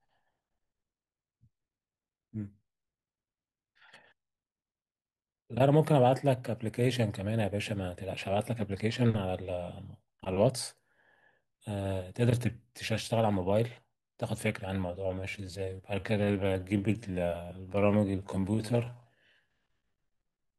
مم. لا انا ممكن ابعت لك ابلكيشن كمان يا باشا ما تقلقش هبعت لك ابلكيشن على ال... على الواتس آه، تقدر تب- تش- تشتغل على الموبايل تاخد فكرة عن الموضوع ماشي ازاي وبعد كده بقى تجيب ال- البرامج الكمبيوتر